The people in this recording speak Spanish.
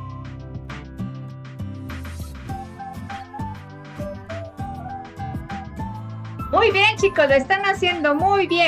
Muy bien chicos, lo están haciendo muy bien.